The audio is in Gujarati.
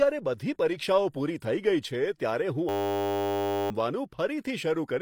જ્યારે બધી પરીક્ષાઓ પૂરી થઈ ગઈ છે, ત્યારે હું રમવાનું ફરીથી શરૂ કરી